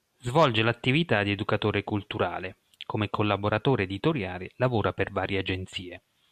Svolge l'attività di educatore culturale; come collaboratore editoriale lavora per varie agenzie.